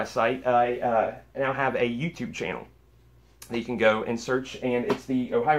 site, I uh, now have a YouTube channel that you can go and search, and it's the Ohio